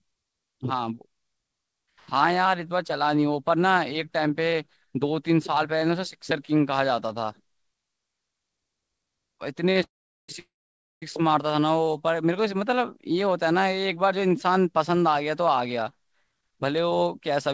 हाँ हाँ यार इस बार चला नहीं वो पर ना एक टाइम पे दो तीन साल पहले ना उसे सिक्सर किंग कहा जाता था इतने सिक्स मारता था ना वो पर मेरे को इस- मतलब ये होता है ना ये एक बार जो इंसान पसंद आ गया तो आ गया भले वो कैसा